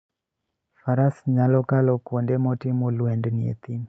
Faras nyalo kalo kuonde motimo lwendni e thim.